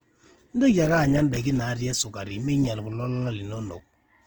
mintoki ake anya ndaiki natii esukari meinyal kulo lala linono